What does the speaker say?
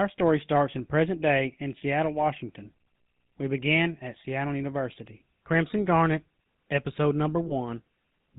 Our story starts in present day in Seattle, Washington. We begin at Seattle University. Crimson Garnet, Episode Number 1